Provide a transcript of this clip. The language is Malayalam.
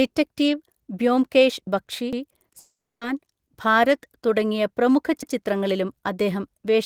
ഡിറ്റക്ടീവ് ബ്യോംകേഷ് ബക്ഷി, ഭാരത് തുടങ്ങിയ പ്രമുഖ ചിത്രങ്ങളിലും അദ്ദേഹം